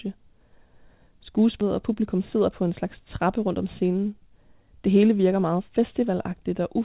Skuespillerne og publikum sidder på en slags trappe rundt om scenen. Det hele virker meget festivalagtigt og